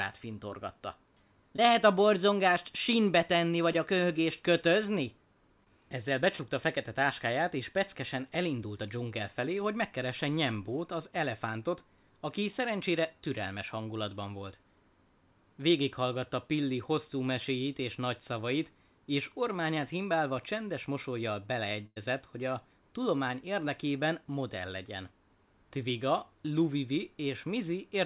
fintorgatta. Lehet a borzongást sínbe tenni, vagy a köhögést kötözni? Ezzel becsukta a fekete táskáját, és peckesen elindult a dzsungel felé, hogy megkeresse Nyembót, az elefántot, aki szerencsére türelmes hangulatban volt. Végighallgatta Pilli hosszú meséit és nagy szavait, és ormányát himbálva csendes mosolyjal beleegyezett, hogy a tudomány érdekében modell legyen. Tviga, Luvivi és Mizi